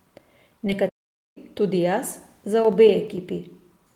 Nekateri, tudi jaz, za obe ekipi.